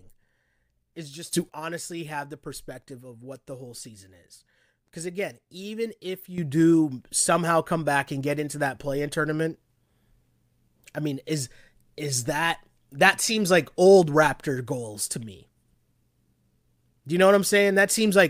is just to honestly have the perspective of what the whole season is. Because again, even if you do somehow come back and get into that play in tournament, I mean, is is that that seems like old Raptor goals to me. Do you know what I'm saying? That seems like